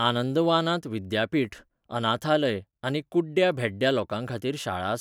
आनंदवानांत विद्यापीठ, अनाथालय आनी कुड्ड्या भेड्ड्या लोकांखातीर शाळा आसात.